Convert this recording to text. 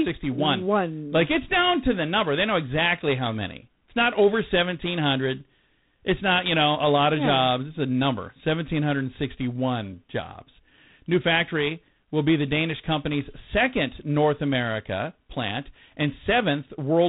61. One. Like it's down to the number. They know exactly how many. It's not over 1,700. It's not, you know, a lot of yeah. jobs. It's a number 1,761 jobs. New factory will be the Danish company's second North America plant and seventh